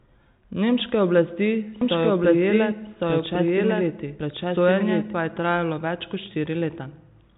Nemške oblasti so ju prijele pred šestimi leti, sojenje pa je trajalo več kot štiri leta.